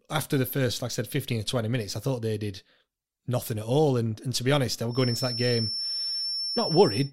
after the first, like I said, 15 or 20 minutes, I thought they did nothing at all. And, and to be honest, they were going into that game not worried,